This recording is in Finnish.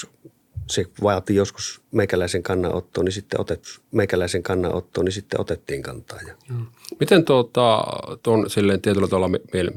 se vaati joskus meikäläisen kannanottoa, niin sitten otettiin kantaa. Ja. Miten tuota, tuon silleen tietyllä tavalla